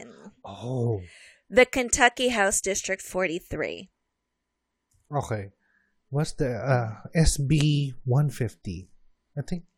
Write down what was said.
Oh. The Kentucky House District 43. Okay. What's the uh, SB 150? I think.